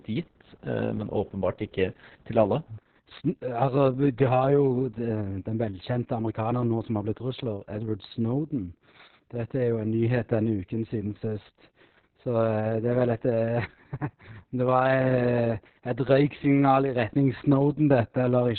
gitt, men åpenbart ikke til alle. Altså, de har jo den velkjente amerikaneren nå som har blitt russler, Edward Snowden. Dette er jo en nyhet denne uken siden sist. Så eh, det er vel et eh, Det var eh, et røyksignal i retning Snowden, dette, eller